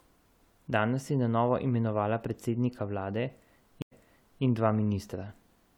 Danes je na novo imenovala predsednika vlade in dva ministra.